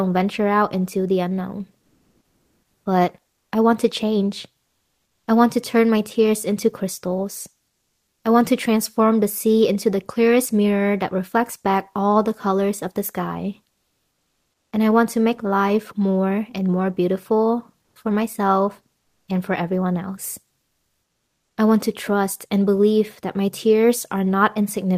don't venture out into the unknown. But I want to change. I want to turn my tears into crystals. I want to transform the sea into the clearest mirror that reflects back all the colors of the sky. And I want to make life more and more beautiful for myself and for everyone else. I want to trust and believe that my tears are not